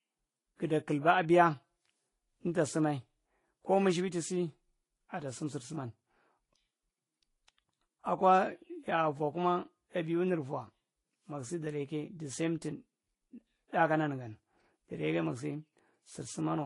guda kilba abia emta simmay ko mushibi tu si ata sisir siman akwa yaa vwa kuma tdabiu nur vwa mak sidi dar yekay sidemting tdakana nigan dar yekay maksin sirsiman’wa